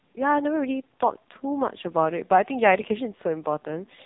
ya I never really thought too much about it but I think ya education is so important